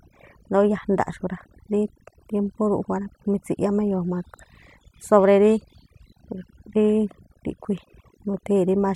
ndóó yajnda̱ꞌ xúꞌkhui̱ rá, riꞌ- rí- tiémpú ruꞌjua rá mitsiyá má mag, sobre rí ríꞌkhui̱ nuthii̱ rí